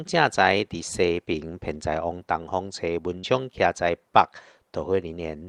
正在伫西边，偏在往东方吹；文昌徛在北，桃花林连